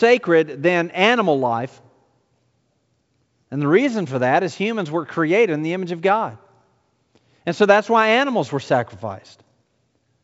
sacred than animal life. And the reason for that is humans were created in the image of God. And so that's why animals were sacrificed.